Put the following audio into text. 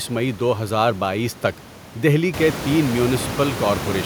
مئی دو ہزار بایس تک دہلی کے تین میونسپل کارپوریشن